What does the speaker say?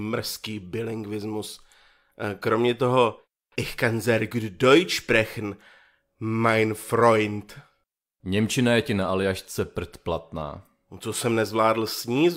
mrzký bilingvismus. E, kromě toho, ich kann sehr gut Deutsch sprechen Mein Freund. Němčina je ti na aliašce prd platná. Co jsem nezvládl ní,